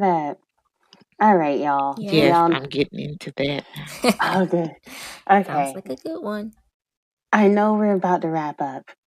that. All right, y'all. Yeah. Yes, y'all... I'm getting into that. oh, good. Okay. Sounds like a good one. I know we're about to wrap up,